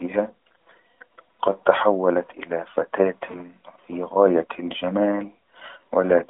بها قد تحولت إلى فتاة في غاية الجمال